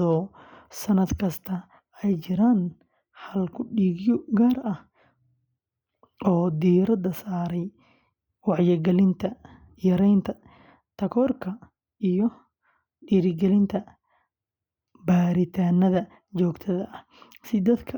iyadoo sanadka kasta ay jiraan hal-ku-dhigyo gaar ah oo diiradda saaraya wacyigelinta, yareynta takoorka, iyo dhiirrigelinta baaritaannada joogtada ah, si dadka